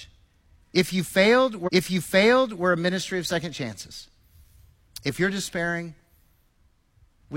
If you failed, we're a ministry of second chances. If you're despairing, we